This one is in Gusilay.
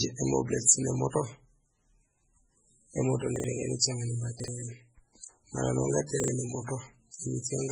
émobilét sén émoto, émoto nirégé nicaméné gatéyiléén; mara on gatéyiléén émoto, émiit yon